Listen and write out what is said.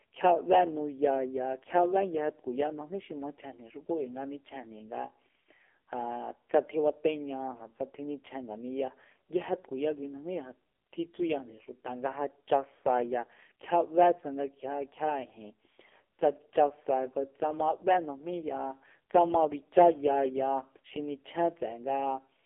kjia b'e nuyaya kjia b'e nguije tkuya najmí xi machjenjni xuku k'ui nga nichjejni nga ja tsa tjibateña ja tjinichjen ngani'ya nguije tkuya kui najmí ja tjitsuyajni xuta nga ja cha sa ya kjia b'e tsanga kjia ijin tsa cha sa kotsa ma b'e najmíya tsa ma bicha ya ya xi nichjen tse'e nga